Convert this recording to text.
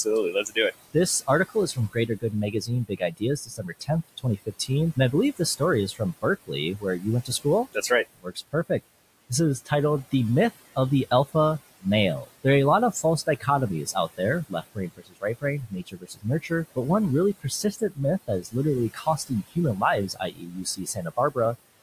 Absolutely, let's do it. This article is from Greater Good Magazine, Big Ideas, December 10th, 2015. And I believe this story is from Berkeley, where you went to school. That's right. Works perfect. This is titled The Myth of the Alpha male. There are a lot of false dichotomies out there left brain versus right brain, nature versus nurture, but one really persistent myth that is literally costing human lives, i.e., UC Santa Barbara,